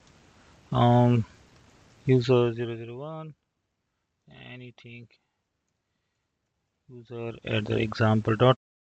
um, user 001 anything user at the example.com